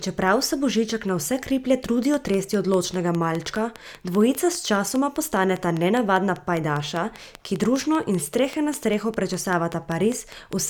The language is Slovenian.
čeprav se Božiček na vse kriplje trudi otresti odločnega malčka, dvojica sčasoma postaneta nenavadna pajdaša, ki družno in s strehe na streho prečesavata Pariz,